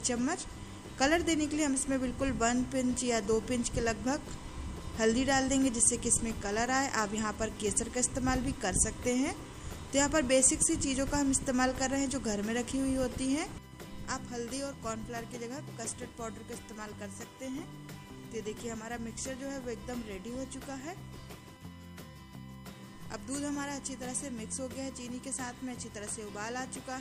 चम्मच कलर देने के लिए हम इसमें बिल्कुल वन पिंच या दो पिंच के लगभग हल्दी डाल देंगे जिससे कि इसमें कलर आए आप यहाँ पर केसर का इस्तेमाल भी कर सकते हैं तो यहाँ पर बेसिक सी चीज़ों का हम इस्तेमाल कर रहे हैं जो घर में रखी हुई होती हैं आप हल्दी और कॉर्नफ्लावर की जगह कस्टर्ड पाउडर का इस्तेमाल कर सकते हैं तो देखिए हमारा मिक्सचर जो है वो एकदम रेडी हो चुका है अब दूध हमारा अच्छी तरह से मिक्स हो गया है चीनी के साथ में अच्छी तरह से उबाल आ चुका